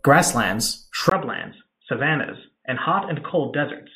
grasslands, shrublands, savannas, and hot and cold deserts.